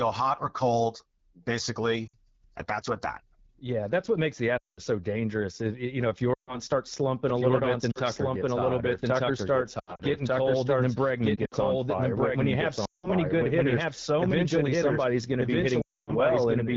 go hot or cold. Basically, at bat to at bat. Yeah, that's what makes the Astros so dangerous. It, it, you know, if Yordan starts slumping a little bit, then Tucker gets hot, or if Tucker starts getting cold, and then Bregman gets on fire. When, when you have so many good hitters, eventually somebody's going to be hitting well. And